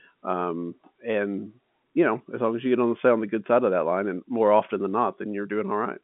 um, and you know as long as you get on the side on the good side of that line and more often than not then you're doing all right